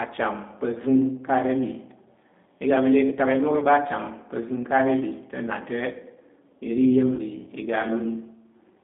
acham pa̱ zəng ka rebi mi ga mi le ka̱ tak inok acham pa̱ zəng ka rebi te nna te mi ri iya̱m nri iga alum